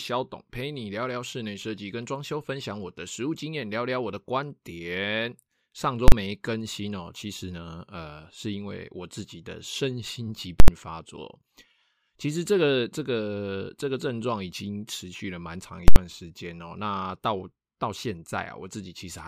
小董，陪你聊聊室内设计跟装修，分享我的实物经验，聊聊我的观点。上周没更新哦，其实呢，呃，是因为我自己的身心疾病发作。其实这个这个这个症状已经持续了蛮长一段时间哦。那到到现在啊，我自己其实